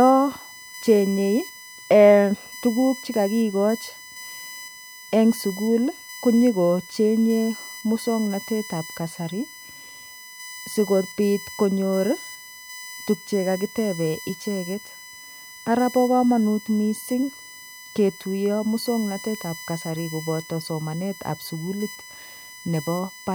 yo chenyei tukuk chekakikoch eng' sukul konyikochenye muswang'natetab kasari sikobit konyor tukche kakitebe icheget ara bo kamanut mising'ketuiyo muswang'natetab kasari koboto somanetab sukulit nebo